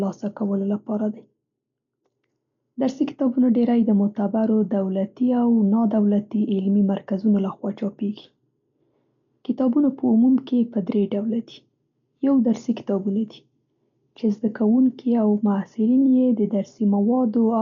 لاسه کولو لپاره دي. درسي کتابونه ډېری د معتبرو دولتي او نا دولتي علمي مرکزونو لخوا چاپېږي. کتابونه په عموم کې په درې ډوله دي، یو درسي کتابونه دي، چې زده کوونکي او محصلین یې د درسي موادو